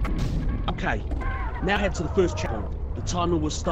Okay, now head to the first checkpoint. The timer will start